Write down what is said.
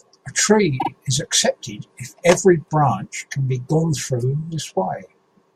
A tree is accepted if every branch can be gone through this way.